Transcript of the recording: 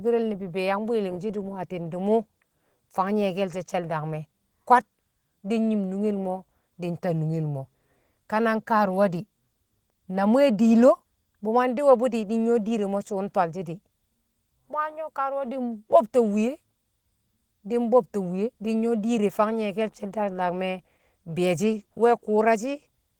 ti̱i̱bi̱re̱l ni̱bi̱ be̱e̱ yang bwi̱i̱ling ke̱l mo̱ atti̱n di̱ mṵ fang nyi̱ye̱ke̱l she̱ she̱l dangme̱ kwad di̱ nyi̱m mingel mo̱ di̱ nta nungel mo̱, ka na nkaaruwa di̱ na mwe̱ di̱i̱lo bṵ mwan di̱we̱bṵ di̱ di̱ nyuwo̱ diir re̱ mo̱ suun twalshi̱ di̱ mṵ yang nyṵwo̱ kaarawa di̱ mbo̱bto̱ wuye di̱ di̱ mbo̱bto̱ wuye nyṵwo̱ di̱n nyo diir re̱ fang nyeye̱ke̱l she̱ she̱l dangme̱ bi̱yo̱shi̱ we̱ kṵṵrashi̱